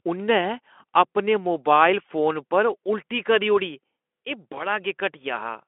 उʼन्नै अपने mobile phone पर उल्टी करी ओड़ी। एह् बड़ा गै घटिया हा।